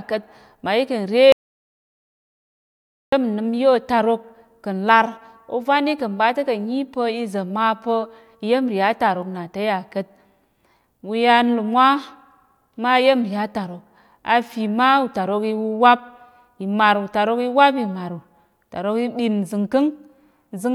ka̱t mayi ka̱nre iyemnim yi otarok ka̱n lar ovanyi ka̱n ɓa te ka̱n nyi pa̱ ize mapa̱ iyemri atorok nata̱ yaka̱t uya nimwa ma yemri atorok afì ma utarok iwuwap imar utarok iwap imar utarok iɓid nzənking nzənking